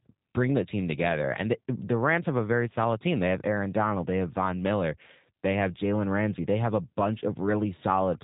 bring the team together. And the, the Rams have a very solid team. They have Aaron Donald, they have Von Miller, they have Jalen Ramsey. They have a bunch of really solid